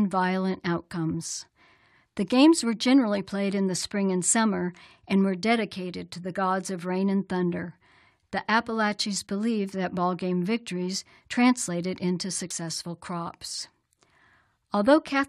violent outcomes. The games were generally played in the spring and summer and were dedicated to the gods of rain and thunder. The Apalachees believed that ball game victories translated into successful crops. Although Catholic